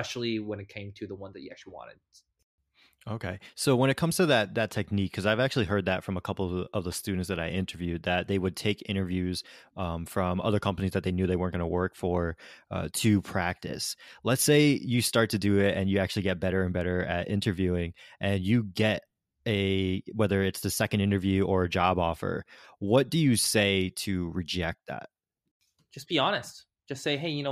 especially when it came to the one that you actually wanted. Okay. So when it comes to that that technique, because I've actually heard that from a couple of the, of the, students that I interviewed, that they would take interviews um, from other companies that they knew they weren't going to work for uh, to practice. Let's say you start to do it and you actually get better and better at interviewing, and you get a whether it's the second interview or a job offer. What do you say to reject that? Just be honest just say, hey, you know